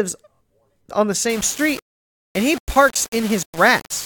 on the same street and he parks in his grass